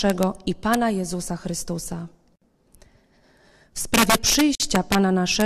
naszego i Pana Jezusa Chrystusa. W sprawie przyjścia Pana naszego